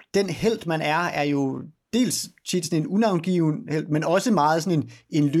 den held man er, er jo dels tit sådan en unavngiven held, men også meget sådan en, en